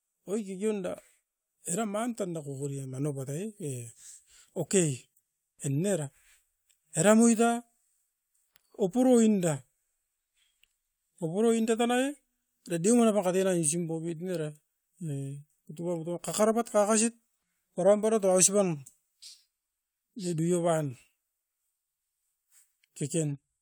Oi kikion da, eram man tan dako kokorio nano batai e, okei enn era. Era muita, opuru inda. Opuru inda tan ai, redi wanapa katen ai usim popit niera e itu paui ro kakare pat kakasit era parout o ausipan osa dui'ovan. Keken,